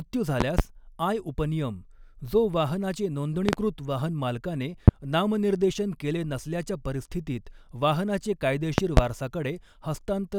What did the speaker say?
म़ृत्यू झाल्यास आय उपनियम , जो वाहनाचे नोंदणीकृत वाहनमालकाने नामनिर्देशन केले नसल्याच्या परिस्थितीत वाहनाचे कायदेशीर वारसाकडे हस्तांतरण